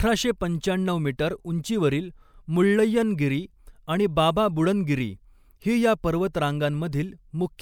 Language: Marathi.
अठराशे पंचाण्णऊ मीटर उंचीवरील मुळ्ळय्यनगिरी आणि बाबा बुडनगिरी ही या पर्वतरांगांमधील मुख्य